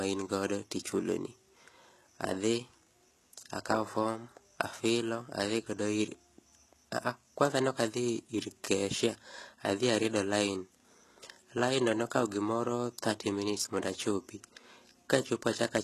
maingodo tichuloni. Adhi, akao form, afilo adhigodo ir a a kwanza nokadhi ir cashier adhi ariedo line. Line no nokao gimoro thirty minutes mondo achopi. Kachopo achaka